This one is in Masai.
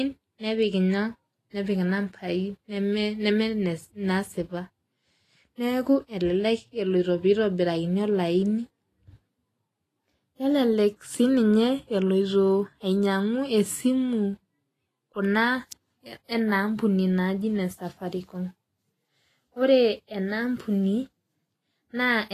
nepik nambai nemesipa neaku elelek eloito pitobirakitae olaini nelelek eloito ainyangu esiimu enaa ampuni naji Safaricom ore ena ambuni na